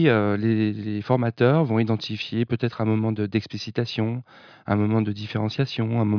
euh, les, formateurs vont identifier peut-être un moment d'explicitation, un moment de différenciation, un